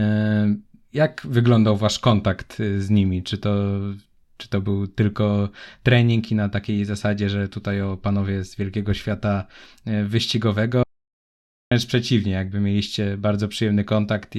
E, jak wyglądał wasz kontakt z nimi? Czy to, czy to był tylko trening i na takiej zasadzie, że tutaj o panowie z wielkiego świata e, wyścigowego, wręcz przeciwnie, jakby mieliście bardzo przyjemny kontakt